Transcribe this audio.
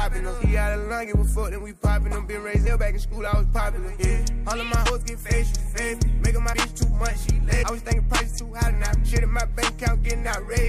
stopping us. He out of line, give a fuck, then we popping them. Been raising hell back in school, I was popular, yeah. All of my hoes get facial, baby. Making my bitch too much, she lazy. I was thinking prices too high to not them. Shit in my bank account getting outrageous.